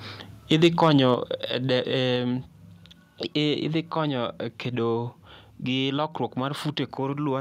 idhi konyo e kedo gi lokruok mar e kor